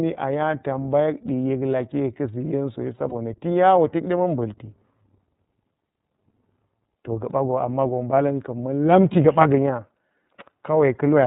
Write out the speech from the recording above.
a nya tambayadde yek yek kki ye ba ba ka̱ ʒi yen soye – sa bonna nya wo tikade ma̱n ba̱ lte to ga̱ɓa go ami mago mbala̱n ka̱n ma̱n kanti ga̱ ga nya, kawai yek a